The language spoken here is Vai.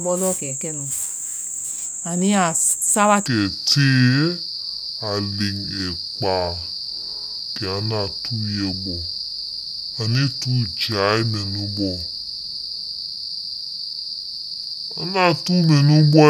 bɔ lɔɔ kɛkɛnu anuiyaa sa wakɛ tee, a leŋ ai kpaa kɛ anda tuuyɛ bɔ, anui tuu jaae mɛnu bɔ anda tuu mɛnu bɔe,